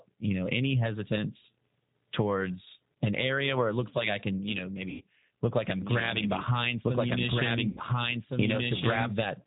you know any hesitance towards an area where it looks like I can you know maybe look like I'm grabbing behind some munitions, you know, to grab that